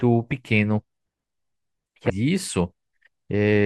pequeno. Que disso, eh,